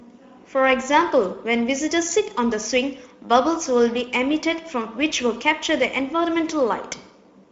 for example when visitors sit on the swing bubbles will be emitted from which will capture the environmental light